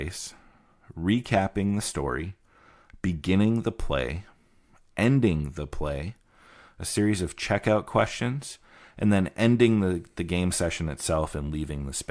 dice, recapping the story, beginning the play, ending the play, a series of checkout questions and then ending the, the game session itself and leaving the